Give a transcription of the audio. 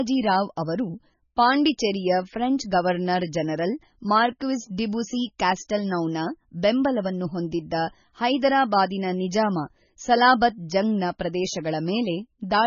ರಾವ್ ಅವರು ಪಾಂಡಿಚೆರಿಯ French governor general Marquis de ಬುಸ್ಸಿ-ಕ್ಯಾಸ್ಟೆಲ್‌ನೌನ ಬೆಂಬಲವನ್ನು ಹೊಂದಿದ್ದ ಹೈದರಾಬಾದಿನ ನಿಜಾಮ ಸಲಾಬತ್‌ ಜಂಗ್‌ನ ಪ್ರದೇಶಗಳ ಮೇಲೆ